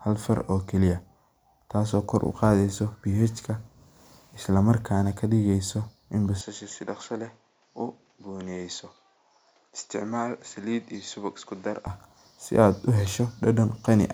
hal far taas oo kadigeysa in basasha si fican